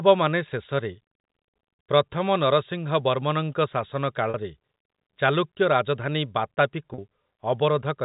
ପଲ୍ଲବମାନେ ଶେଷରେ, ପ୍ରଥମ ନରସିଂହ ବର୍ମନଙ୍କ ଶାସନ କାଳରେ, ଚାଲୁକ୍ୟ ରାଜଧାନୀ ବାତାପିକୁ ଅବରୋଧ